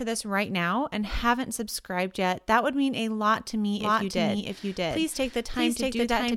this right now and haven't subscribed yet, that would mean a lot to me if you did. Please take the time to do that